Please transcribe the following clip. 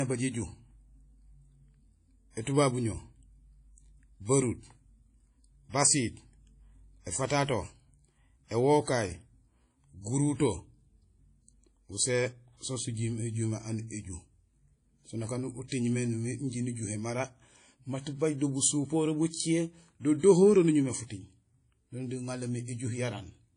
nabaaj éju: étubabuño, beruut, basiit, éfatato, éwokay, guruto uséé so sijimé aan éju; so nak aan uting mé numi injé nijuhé mara maat baaj do busupoor bucé; do dohoro nuñumé futing. Do ŋanlo mé éju yara aan.